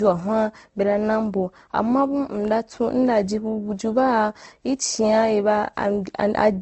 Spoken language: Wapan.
hun’a bera nambo, amma bum nda tsum ndaji bu buju ba ha ichin’a yeba –